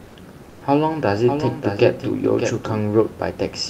how long does it take to get to Yio Chu Kang Road by taxi